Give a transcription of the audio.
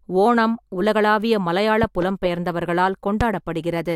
ஓணம் உலகளாவிய மலையாள புலம்பெயர்ந்தவர்களால் கொண்டாடப்படுகிறது.